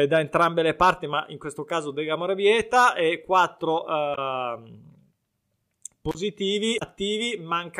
da entrambe le parti, ma in questo caso della Moravieta, e 4 eh, positivi attivi, manca